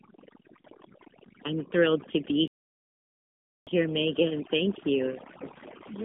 I'm thrilled to be here, Megan. Thank you.